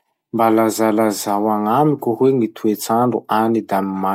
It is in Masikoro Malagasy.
Mba lazalazao agnamiko hoe gny toetsandro agny Danmark?